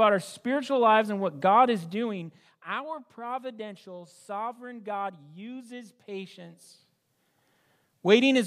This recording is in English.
about our spiritual lives and what God is doing our providential, sovereign God uses patience. Waiting is